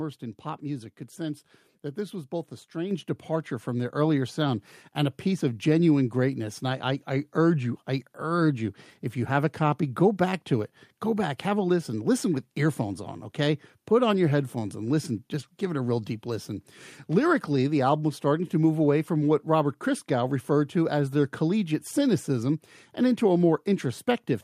immersed in pop music, could sense that this was both a strange departure from their earlier sound and a piece of genuine greatness. And I, I, I urge you, I urge you, if you have a copy, go back to it. Go back, have a listen. Listen with earphones on, okay? Put on your headphones and listen. Just give it a real deep listen. Lyrically, the album was starting to move away from what Robert Christgau referred to as their collegiate cynicism and into a more introspective